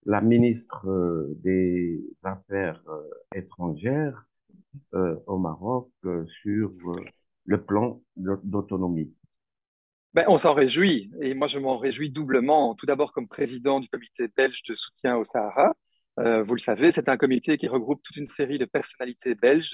la ministre des Affaires étrangères au Maroc sur le plan d'autonomie ben, on s'en réjouit, et moi je m'en réjouis doublement. Tout d'abord comme président du comité belge de soutien au Sahara, euh, vous le savez, c'est un comité qui regroupe toute une série de personnalités belges de